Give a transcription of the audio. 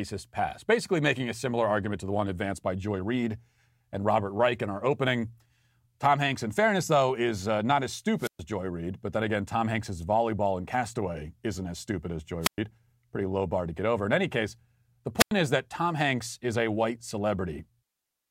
racist past, basically making a similar argument to the one advanced by Joy Reid and Robert Reich in our opening. Tom Hanks, in fairness, though, is uh, not as stupid Joy Reid, but then again, Tom Hanks's volleyball in Castaway isn't as stupid as Joy Reid. Pretty low bar to get over. In any case, the point is that Tom Hanks is a white celebrity